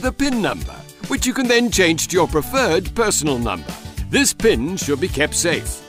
a PIN number, which you can then change to your preferred personal number. This PIN should be kept safe